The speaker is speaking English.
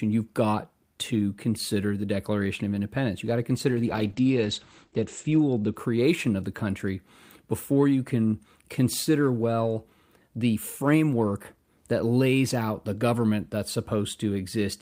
you've got to consider the Declaration of Independence. You've got to consider the ideas that fueled the creation of the country before you can consider well the framework that lays out the government that's supposed to exist